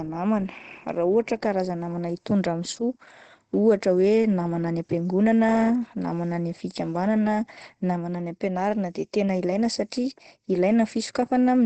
namana, raha ohatra karazana namana hitondra amin'ny soa: ohatra hoe namana any am-piangonana, namana any amin'ny fikambanana ah, namana any am-pianarana de tena ilaina satria ilaina ny fisokafana amin'ny